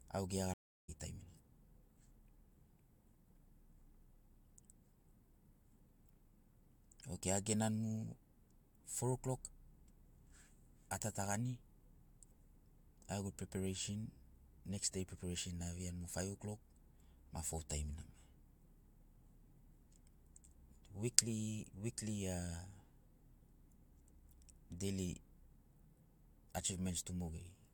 Au gegu iagalagi taimina, okei agenani mu fo- oklok atatagani au gegu pripereisin neks dei pripereisin na aveiani mo faiv oklok au gegu fou taimina. Mai wikli wikli, a deili achivments tu mogeri,